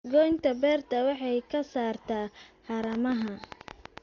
Goynta beerta waxay ka saartaa haramaha.